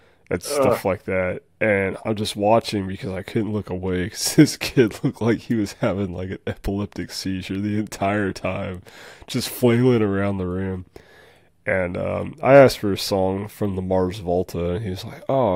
and stuff like that. And I'm just watching because I couldn't look away because this kid looked like he was having like an epileptic seizure the entire time, just flailing around the room. And um, I asked for a song from the Mars Volta, and he's like, "Oh,